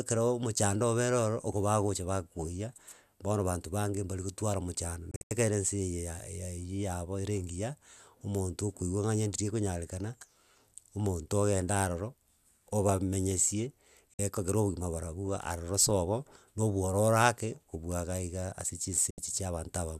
ekero omochando oberire ororo oko bagocha bakwoiya, bono banto bange mbarigotwara mochando, naki ekere ense eye ya yaiyi yabo ere engiya, omonto okoigwa ng'a onye ndiri ekonyarekana omonto ogenda aroro obamenyesie gekogera obogima barobwo aroro sobo, na obwororo ake, kobua ga iga ase chinse echi chia abanto